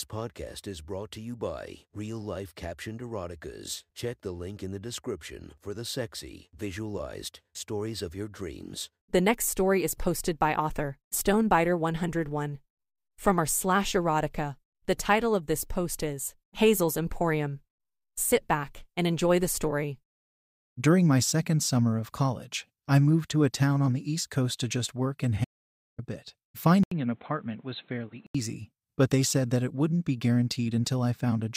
podcast is brought to you by Real Life Captioned Eroticas. Check the link in the description for the sexy, visualized stories of your dreams. The next story is posted by author Stonebiter101. From our slash erotica, the title of this post is Hazel's Emporium. Sit back and enjoy the story. During my second summer of college, I moved to a town on the East Coast to just work and hang a bit. Finding an apartment was fairly easy but they said that it wouldn't be guaranteed until I found a